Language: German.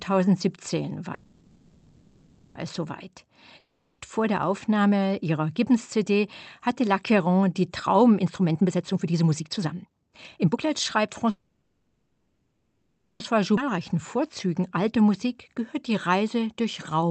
2017 war es soweit. vor der Aufnahme ihrer Gibbons-CD hatte Lacqueron die Trauminstrumentenbesetzung für diese Musik zusammen. Im Booklet schreibt François Joubert zahlreichen Vorzügen alter Musik gehört die Reise durch Raum